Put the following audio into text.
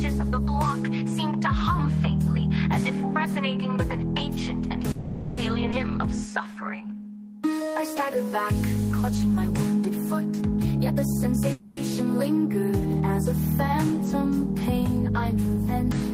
edges of the block seemed to hum faintly, as if resonating with an ancient and alien hymn of suffering. I staggered back, clutching my wounded foot Yet the sensation lingered as a phantom pain I knew then but this was